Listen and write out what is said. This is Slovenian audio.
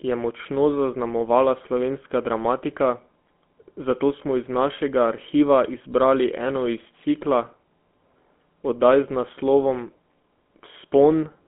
je močno zaznamovala slovenska dramatika, zato smo iz našega arhiva izbrali eno iz cikla oddaj z naslovom Vzpon